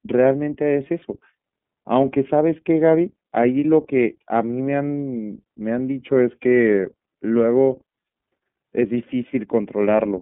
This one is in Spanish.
realmente es eso. Aunque sabes que, Gaby, ahí lo que a mí me han, me han dicho es que luego es difícil controlarlo,